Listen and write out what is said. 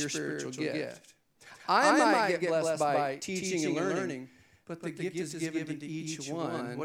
spiritual gift. I might get blessed by teaching and learning, but the gift is given to each one.